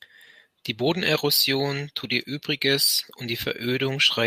Die Bodenerosion tut ihr Übriges, und die Verödung schreitet